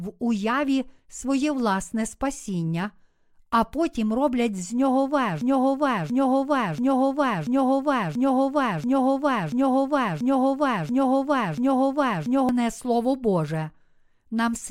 в уяві своє власне спасіння, а потім роблять з нього вежу, Слово Боже. Нам